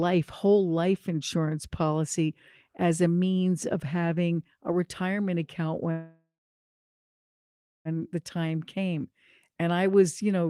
life, whole life insurance policy as a means of having a retirement account when the time came. And I was, you know,